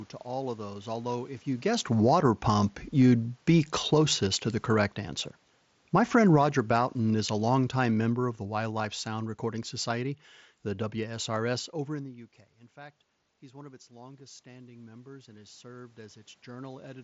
to all of those, although if you guessed water pump, you'd be closest to the correct answer. My friend Roger Boughton is a longtime member of the Wildlife Sound Recording Society, the WSRS, over in the UK. In fact, He's one of its longest standing members and has served as its journal editor